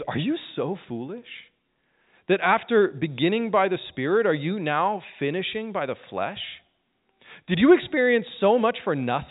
Are you so foolish that after beginning by the Spirit, are you now finishing by the flesh? Did you experience so much for nothing?